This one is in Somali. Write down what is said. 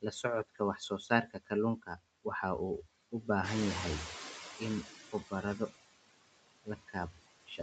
La socodka wax-soo-saarka kalluunka waxa uu u baahan yahay in khubarada la kaashado.